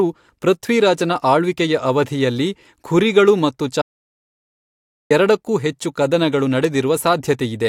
ಪೃಥ್ವಿರಾಜನ ಆಳ್ವಿಕೆಯ ಅವಧಿಯಲ್ಲಿ ಘುರಿಗಳು ಮತ್ತು ಎರಡಕ್ಕೂ ಹೆಚ್ಚು ಕದನಗಳು ನಡೆದಿರುವ ಸಾಧ್ಯತೆಯಿದೆ.